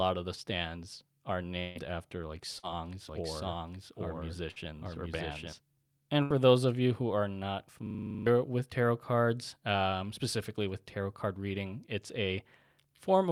lot of the stands are named after like songs or or musicians or bands. And for those of you who are not familiar with tarot cards, um, specifically with tarot card reading, it's a form